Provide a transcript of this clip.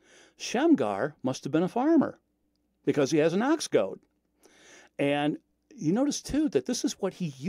Shamgar must have been a farmer because he has an ox goad. And you notice too that this is what he